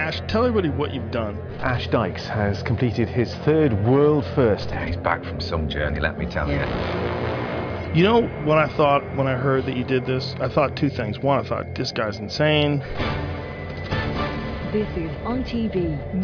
Ash, tell everybody what you've done. Ash Dykes has completed his third world first. He's back from some journey, let me tell you. You know what I thought when I heard that you did this? I thought two things. One, I thought, this guy's insane. This is ITV